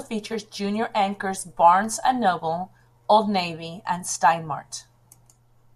features junior anchors Barnes and Noble, Old Navy, and Stein Mart.